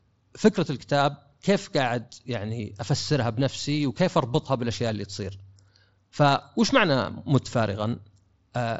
فكره الكتاب كيف قاعد يعني افسرها بنفسي وكيف اربطها بالاشياء اللي تصير فوش معنى متفارغا فارغا آه،